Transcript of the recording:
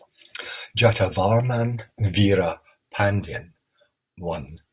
Jatavarman Veera Pandyan I